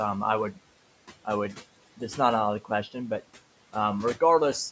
Um, I would, I would. That's not out of the question, but um, regardless,